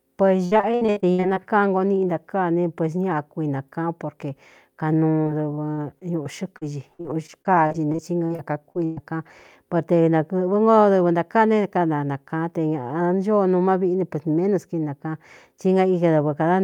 Po ñaꞌa í ne te ña nakáan nko níꞌi ntakáa ne pues ñaꞌa kui nakaán porke kanuu dɨvɨ ñūꞌxɨ́kɨ ñꞌukañi ne sí nga ña kakúi nakaan porte nakɨ̄ꞌvɨ nko dɨvɨ ntākáa ne káda nakaan te ñāꞌa nchoo nuumá viꞌí ne pménu skíi nakaan tí nga í kɨ dɨvɨ kādá